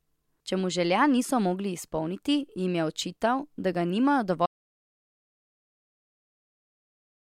Če mu želja niso mogli izpolniti, jim je očital, da ga nimajo dovolj